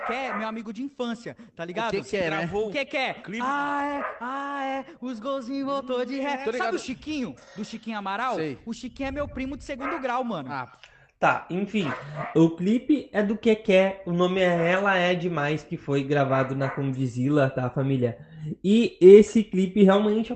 quer, meu amigo de infância, tá ligado? O Keké, né? gravou o que Clipe. Ah, é, ah, é, os golzinhos voltou de ré. Sabe o Chiquinho, do Chiquinho Amaral? Sei. O Chiquinho é meu primo de segundo grau, mano. Ah, Tá, enfim, o clipe é do que quer, o nome é Ela é Demais, que foi gravado na Condizila, tá, família? E esse clipe realmente